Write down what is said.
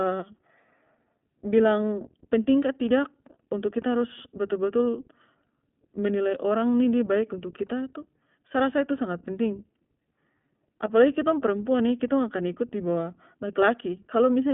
bilang penting kah tidak untuk kita harus betul betul menilai orang nih de baik untuk kita tuh sa rasa itu sangat penting apalagi kitong perempuan kitong akan ikut dibawah laki laki kalo misalnya